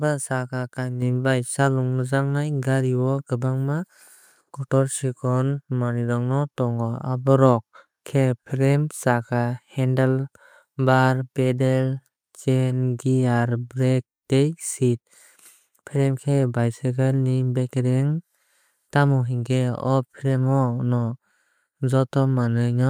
ba chakka kainui bai chalokjaknai gari o kwbangma kotor chikon manwirok tongo abo rok khe frame chakka handlebar pedal chain gear brake tei seat. Frame khe bicycle ni bekereng tamo hinkhe o frame o no joto manwi no